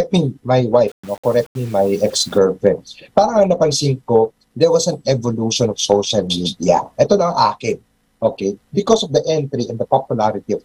me my wife, no? correct me my ex-girlfriend. Parang napansin ko, there was an evolution of social media. Ito na akin. Okay? Because of the entry and the popularity of